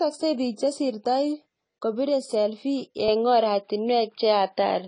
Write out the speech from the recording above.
Tesasksei biik chesirtoi kobire selfi eng koratinwek che hatari